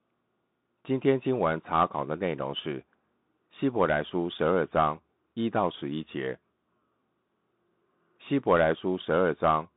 今天经文查考的内容是《希伯来书》十二章一到十一节。《希伯来书》十二章